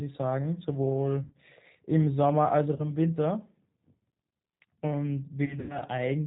ich sagen. Sowohl im Sommer als auch im Winter. Und will da